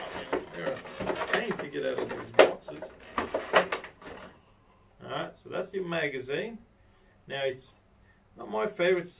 there are pain to get out of these boxes. Alright, so that's your magazine. Now it's not my favorite, it's sort